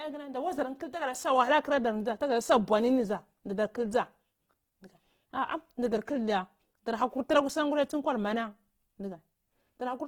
diya nda wazar nheh ni daku madar kul dza dara hakur tura akwi sangura nndu ntewarar mana nduga dara hakur